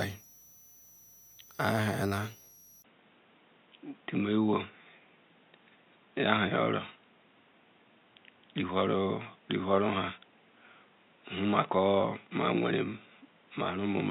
yin aya han na ti me iwo mma ko nwerenyin whom